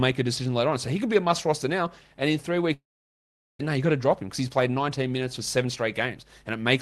make a decision later on. So he could be a must roster now, and in three weeks' no, you have got to drop him because he's played 19 minutes for seven straight games, and it makes